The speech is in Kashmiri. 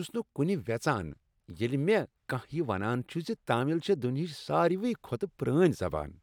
چھس نہٕ کنہ ویژان ییٚلہ مےٚ کانٛہہ یہ ونان چھ ز تامل چھےٚ دنیاہٕچ ساروٕے کھۄتہٕ پرٲنۍ زبان۔